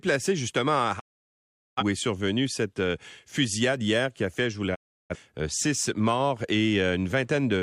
déplacer justement à où est survenue cette euh, fusillade hier qui a fait, je vous le euh, six morts et euh, une vingtaine